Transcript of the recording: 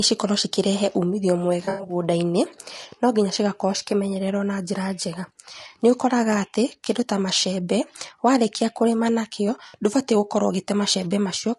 cikorwo cikĩrehe umithio mwega mũgũnda-inĩ, no nginya cigakorwo cikĩmenyererwo na njĩra njega, nĩũkoraga atĩ, kĩndũ ta macembe warĩkia kũrĩma na kĩo ndũbatiĩ gũkorwo ũgĩte macembe macio